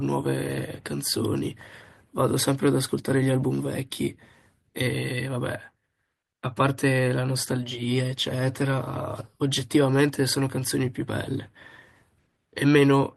nuove canzoni. Vado sempre ad ascoltare gli album vecchi E vabbè, a parte la nostalgia, eccetera, oggettivamente sono canzoni più belle e meno,